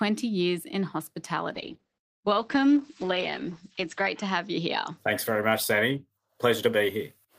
20 years in hospitality. Welcome, Liam. It's great to have you here. Thanks very much, Sandy. Pleasure to be here.